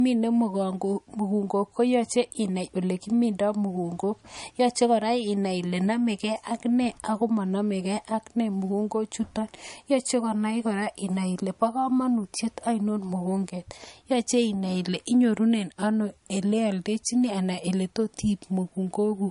minsetab mugungek koyachei inai kole namegei akne ako manamegei ak ne mugungok chutok. Yachei kora inai kole bo kamanut ainon mugungok Yachei inai ile ialdechini ano anan ole tos iib mugungok guk.